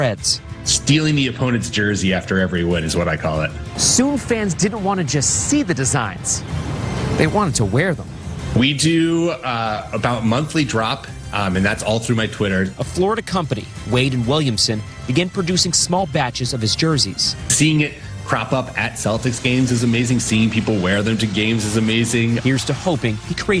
threads. Stealing the opponent's jersey after every win is what I call it. Soon fans didn't want to just see the designs. They wanted to wear them. We do uh, about monthly drop, um, and that's all through my Twitter. A Florida company, Wade and Williamson, began producing small batches of his jerseys. Seeing it crop up at Celtics games is amazing. Seeing people wear them to games is amazing. Here's to hoping he creates